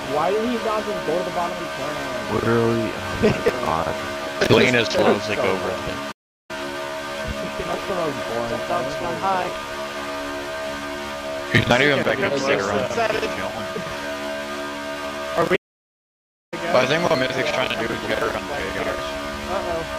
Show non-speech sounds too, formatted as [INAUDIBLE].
Why did he not just go to the bottom of the turn? Literally, oh my [LAUGHS] god. like over That's Dog's gone high. He's not even back up later on. Are we again? Well, I think what Mythic's trying to do is get her on the ARs. Uh-oh.